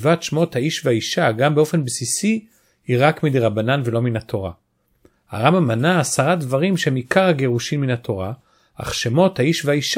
שמות האיש והאישה גם באופן בסיסי היא רק מדרבנן ולא מן התורה. הרמב"ם מנה עשרה דברים שהם עיקר הגירושין מן התורה, אך שמות האיש והאישה